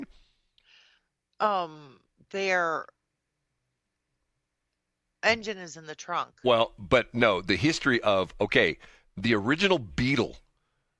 Um, their engine is in the trunk. Well, but no, the history of okay, the original Beetle,